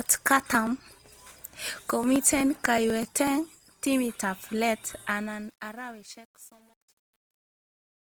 katam komiten kayweeteng timitab let anan araweshek somok chebo kenyitab